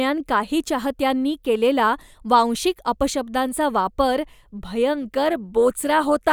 काही चाहत्यांनी केलेला वांशिक अपशब्दांचा वापर भयंकर बोचरा होता.